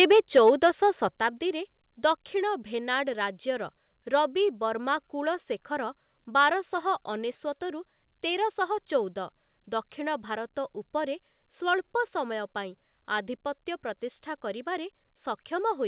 ତେବେ ଚଉଦଶ ଶତାବ୍ଦୀରେ, ଦକ୍ଷିଣ ଭେନାଡ଼୍‌ ରାଜ୍ୟର ରବି ବର୍ମା କୁଳଶେଖର ବାରଶହ ଅନେଶ୍ୱତ ରୁ ତେରଶହ ଚଉଦ ଦକ୍ଷିଣ ଭାରତ ଉପରେ ସ୍ୱଳ୍ପ ସମୟ ପାଇଁ ଆଧିପତ୍ୟ ପ୍ରତିଷ୍ଠା କରିବାରେ ସକ୍ଷମ